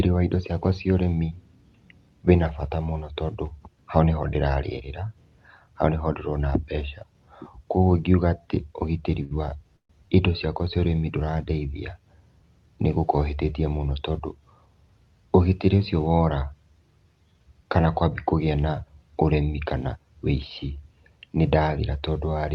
wa indo ciakwa cia ũrĩmi, wĩna bata mũno tondũ haũ nĩho ndĩrarĩrĩra, hau nĩho ndĩrona mbeca. Koguo ngiuga atĩ ũgitĩri wa indo ciakwa cia ũrĩmi ndũrandeithia nĩgũkorwo hĩtĩtie mũno tondũ, ũgitĩri ũcio wora, kana kwabie kũgĩe na ũrĩmi kana ũici, nĩndathira tondũ wa